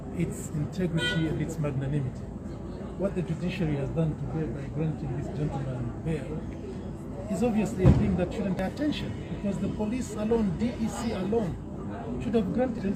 its integrity and its magnanimity. What the judiciary has done today by granting this gentleman bail is obviously a thing that shouldn't attention because the police alone, DEC alone, should have granted